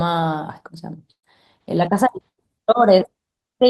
llama, ay, ¿cómo se llama? En La Casa Flores. Sí,